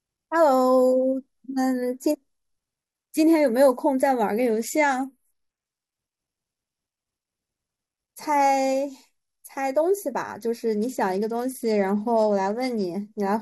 Hello，那今今天有没有空再玩个游戏啊？猜猜东西吧，就是你想一个东西，然后我来问你，你来